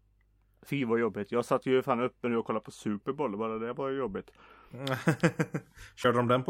Fy vad jobbigt. Jag satt ju fan uppe nu och kollade på Super Bowl. Bara det var jobbigt. Körde de den